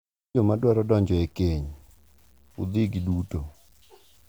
Mar Joma dwaro donjo e keny e udigi duto.